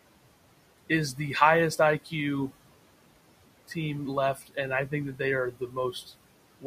is the highest IQ team left, and I think that they are the most